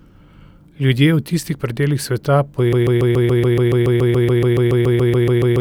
Ljudje v tistih predelih sveta pojedo